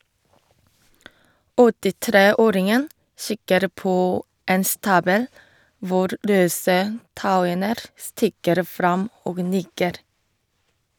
83-åringen kikker på en stabel hvor løse tauender stikker fram , og nikker.